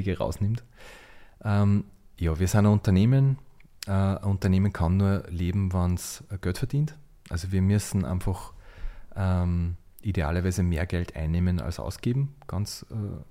rausnimmt. Ähm, ja, wir sind ein Unternehmen. Äh, ein Unternehmen kann nur leben, wenn es Geld verdient. Also wir müssen einfach ähm, idealerweise mehr Geld einnehmen als ausgeben, ganz äh,